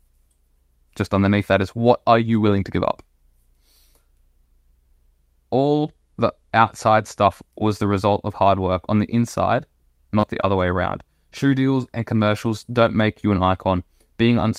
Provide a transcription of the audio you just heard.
just underneath that is what are you willing to give up all the outside stuff was the result of hard work on the inside, not the other way around. Shoe deals and commercials don't make you an icon. Being